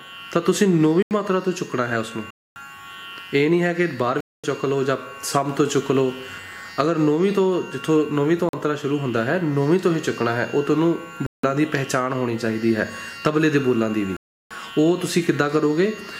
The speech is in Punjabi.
ਤਾਂ ਤੁਸੀਂ ਨੌਵੀਂ ਮਾਤਰਾ ਤੋਂ ਚੁੱਕਣਾ ਹੈ ਉਸ ਨੂੰ ਇਹ ਨਹੀਂ ਹੈ ਕਿ 12ਵੀਂ ਚੁੱਕ ਲਓ ਜਾਂ ਸਮ ਤੋਂ ਚੁੱਕ ਲਓ ਅਗਰ ਨੌਵੀਂ ਤੋਂ ਜਿੱਥੋਂ ਨੌਵੀਂ ਤੋਂ ਅੰਤਰਾ ਸ਼ੁਰੂ ਹੁੰਦਾ ਹੈ ਨੌਵੀਂ ਤੋਂ ਹੀ ਚੁੱਕਣਾ ਹੈ ਉਹ ਤੁਹਾਨੂੰ ਬੋਲਾਂ ਦੀ ਪਹਿਚਾਣ ਹੋਣੀ ਚਾਹੀਦੀ ਹੈ ਤਬਲੇ ਦੇ ਬੋਲਾਂ ਦੀ ਵੀ ਉਹ ਤੁਸੀਂ ਕਿੱਦਾਂ ਕਰੋਗੇ